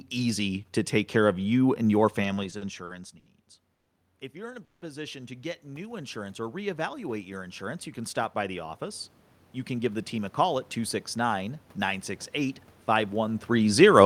easy to take care of you and your family's insurance needs. If you're in a position to get new insurance or reevaluate your insurance, you can stop by the office. You can give the team a call at 269 968 5130